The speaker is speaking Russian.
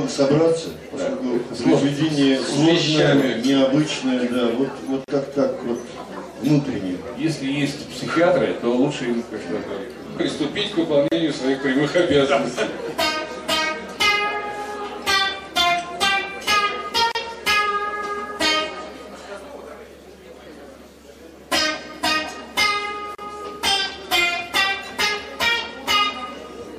собраться, поскольку да. произведение сложное, необычное, да, вот, вот как так, вот внутренне. Если есть психиатры, то лучше им, конечно, приступить к выполнению своих прямых обязанностей.